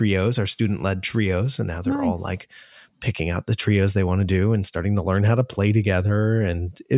trios, our student led trios, and now they're nice. all like picking out the trios they want to do and starting to learn how to play together. And